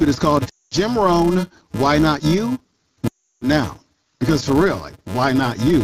It is called Jim Rohn Why Not You? Now? Because for real, like, why not you?